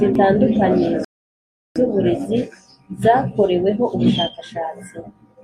zitandukanye z uburezi zakoreweho ubushakashatsi